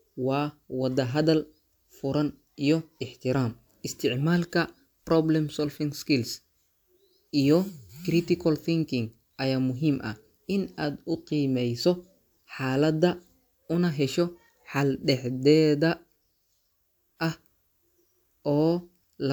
waa wada hadal furan iyo ixtiraam. Isticmaalka problem-solving skills iyo critical thinking ayaa muhiim ah, si aad u qiimeyso xaalada una hesho xal dhexdeda ah oo